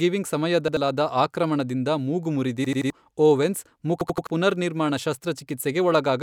ಸಮಯದಲ್ಲಾದ ಆಕ್ರಮಣದಿಂದ ಮೂಗು ಮುರಿದಿದ್ದು, ಓವೆನ್ಸ್ ಮುಖದ ಪುನರ್ನಿರ್ಮಾಣ ಶಸ್ತ್ರಚಿಕಿತ್ಸೆಗೆ